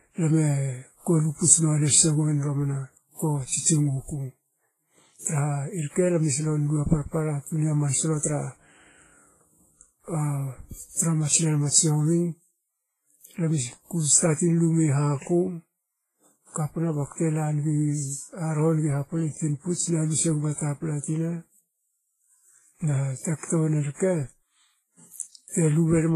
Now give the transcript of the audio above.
Lame. kolu puts noa segen romana ko tsitsing wuku traha irke lame slon lu ha parpara tunia man slo tra tra mats len mats yomi. ku statin lumi haku kapna bakte arho nigi hapla tinputs nalu senaga tapli tina nate kto woren rke. te ber